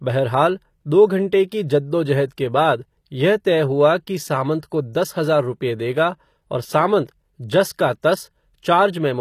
बहरहाल, दो घंटे की जद्दोजहद के बाद, यह तय हुआ, कि सामंत को दस हज़ार रुपये देगा, और सामंत, जस का तस, चार्ज मेमो